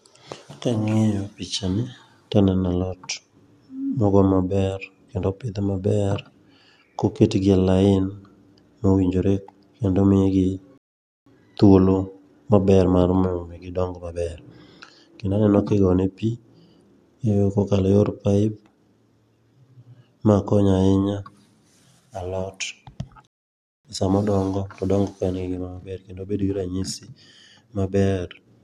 Kang'iyo picha ni to aneno alot mogo maber kendo opidh maber koket gi line mowinjore kendo omigi thuolo maber mondo mii gidong maber. Kendo aneno ki gonegi pii kokale eyor pipe ma konyo ahinya alot sama odongo to odong kae engi ngima maber kendo obed gi ranyisi maber